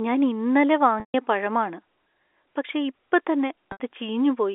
ഞാൻ ഇന്നലെ വാങ്ങിയ പഴമാണ് , പക്ഷേ ഇപ്പത്തന്നെ അത് ചീഞ്ഞുപോയി.